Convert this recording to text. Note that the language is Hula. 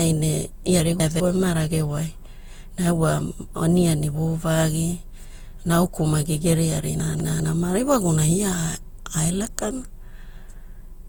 ne ia everigowai e emerage wai, ne au wa aniani vovagi, nauku maki geria rinaa namara ewagumona ia ae lakana